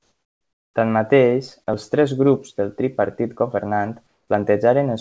Tanmateix, els tres grups del tripartit governant plantejaren